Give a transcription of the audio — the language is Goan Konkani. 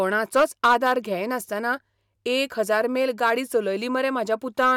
कोणाचोच आदार घेयनासतना एक हजार मेल गाडी चलयली मरे म्हाज्या पुतान!